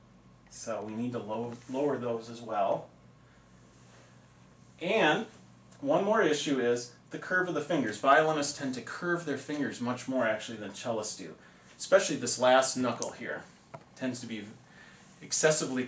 So we need to lower those as well. And one more issue is the curve of the fingers. Violinists tend to curve their fingers much more actually than cellists do. Especially this last knuckle here it tends to be excessively